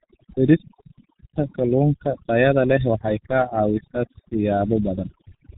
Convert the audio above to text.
Beerista Kalluunka Tayada leh waxay ka caawisaa siyaabo badan.